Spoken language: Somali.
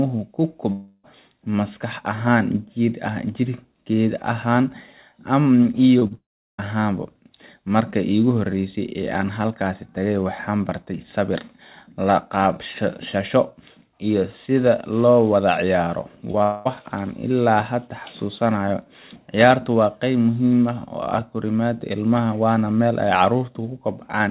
ku kobco – maskax ahaan, jidheed ahaan, iyo ahaan. Markii iigu horreysay ee aan halkaas tagay, waxaan bartay sabir, la-qabsasho, iyo sida loo wada ciyaaro – waa wax aan ilaa hadda xasuusanahay. Ciyaartu waa qayb muhiim u ah korriimada ilmaha, waana meel ay carruurtu ku kobcaan